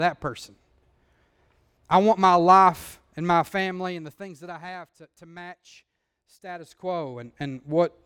that person. I want my life and my family and the things that I have to, to match status quo and, and what